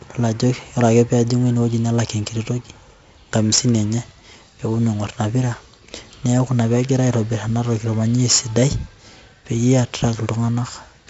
Wore ake pee ejingu enewuoji nelak enkiti toki. Enkamisini enye, neponu aingorr inia pira, neeku inia peekirae aitobirr ena toki tormanyishoi sidai, peyie ia attract iltunganak